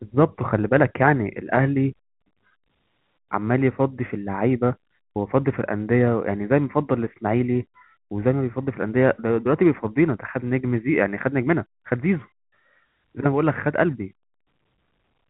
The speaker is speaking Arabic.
بالظبط وخلي بالك يعني الاهلي عمال يفضي في اللعيبه ويفضي في الانديه يعني زي ما بيفضل الاسماعيلي وزي ما بيفضي في الانديه ده دلوقتي بيفضينا ده خد نجم زي يعني خد نجمنا خد زيزو زي ما بقول لك خد قلبي